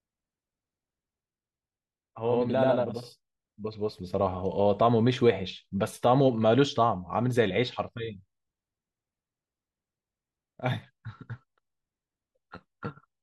هو م- لا لا بص بص بص بصراحه هو هو طعمه مش وحش بس طعمه مالوش طعم عامل زي العيش حرفيا